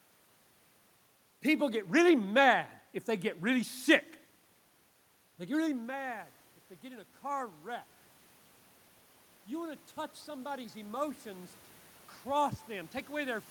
People get really mad if they get really sick. They get really mad if they get in a car wreck. You want to touch somebody's emotions, cross them, take away their